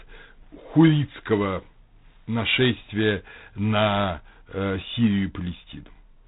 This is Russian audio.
хуритского нашествия на э, Сирию и Палестину.